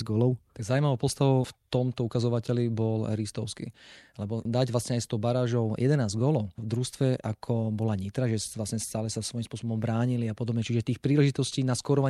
gólov? Tak zaujímavou postavou v tomto ukazovateli bol Ristovský. Lebo dať vlastne aj s tou barážov 11 gólov v družstve, ako bola Nitra, že vlastne stále sa svojím spôsobom bránili a podobne, čiže tých príležitostí na skorovanie